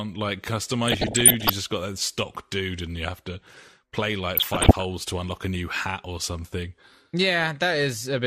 like customize your dude. You just got that stock dude, and you have to play like five holes to unlock a new hat or something. Yeah, that is a